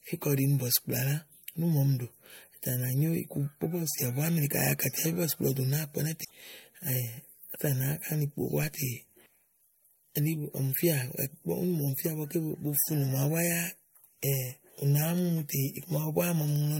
kayi ù ɖi ni bɔ̀sìkplà úni ɖí màa ɔmi dò,̀ tè à nà nyó ikuko óbɔ̀sìà búá nélèe, kayi àkàtiabí bɔ̀sìkplà ɔwɔ dò nàáa kpo ɛnɛ́ à nà áŋka ni kpo búá tè elí bu ɔmi fíà úni ɖí màa ɔmi fía ígbɔ bo funù màawu búá yáá ù nàáá múmu iku màawu búá ígbɔ